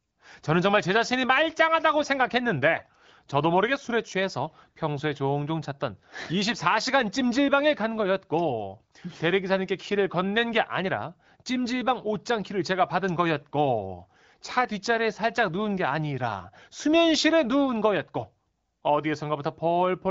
저는 정말 제 자신이 말짱하다고 생각했는데 저도 모르게 술에 취해서 평소에 종종 찾던 24시간 찜질방에 간 거였고 대리기사님께 키를 건넨 게 아니라 찜질방 옷장 키를 제가 받은 거였고 차 뒷자리에 살짝 누운 게 아니라 수면실에 누운 거였고 어디에선가부터 폴폴